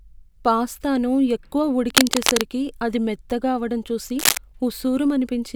పాస్తాను ఎక్కువ ఉడికించేసరికి అది మెత్తగా అవడం చూసి ఉస్సూరుమనిపించింది.